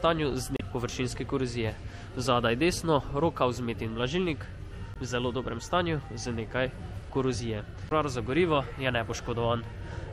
stanju z površinske korozije, zadaj desno roka, vzmet in blažilnik, v zelo dobrem stanju z nekaj korozije. Rezervoar za gorivo je nepoškodovan,